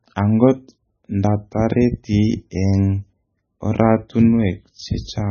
Angot ndatareti eng oratunwek chechang